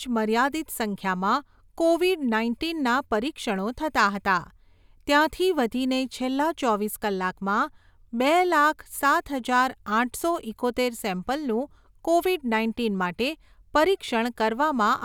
જ મર્યાદિત સંખ્યામાં કોવિડ નાઇન્ટીનના પરીક્ષણો થતા હતા, ત્યાંથી વધીને છેલ્લા ચોવીસ કલાકમાં બે લાખ સાત હજાર આઠસો ઈકોતેર સેમ્પલનું કોવિડ નાઇન્ટીન માટે પરીક્ષણ કરવામાં